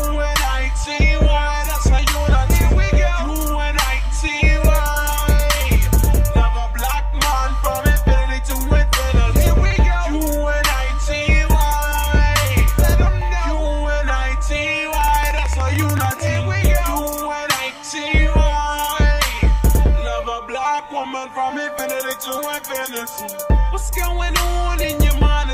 infinity. What's going on in your mind